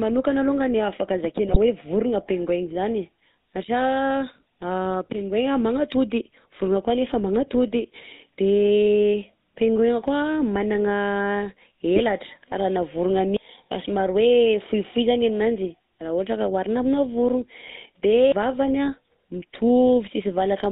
manokana alongany afaka zakena hoe vorogna pingouin zany satria pingouin magnatody vorogna koà nefa magnatody, de pingouin koà managna elatra karana vorogna mi fa somary hoe foifoy zany aninanjy raha ohatra ka oharina amina vorogna, de vavany an mitovy tsisy valaka